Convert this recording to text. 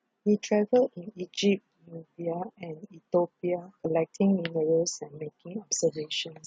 He travelled in Egypt, Nubia, and Ethiopia, collecting minerals and making observations.